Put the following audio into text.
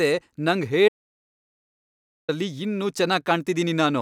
ನಂಗ್ ಇದ್ರಲ್ಲಿ ಇನ್ನೂ ಚೆನಾಗ್ ಕಾಣ್ತಿದೀನಿ ನಾನು.